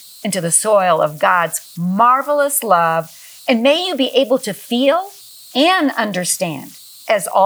into the soil of God's marvelous love, and may you be able to feel and understand, as all